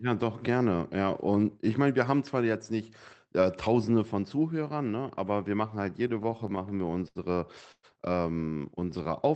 doch, gerne. Ja, und ich meine, wir haben zwar jetzt nicht äh, Tausende von Zuhörern, ne, aber wir machen halt jede Woche machen wir unsere, ähm, unsere